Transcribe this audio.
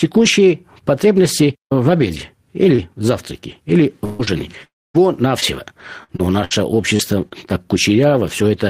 текущие потребности в обеде или в завтраке, или в ужине. Всего-навсего. Но наше общество так кучеряво все это